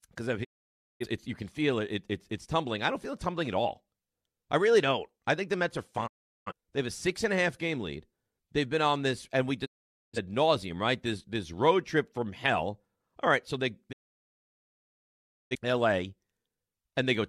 because then it's you can feel it. it, it's tumbling. I don't feel it tumbling at all. I really don't. I think the Mets are fine. They have a six and a half game lead. They've been on this, and we at nauseum, right? This this road trip from hell. All right, so they L.A. and they go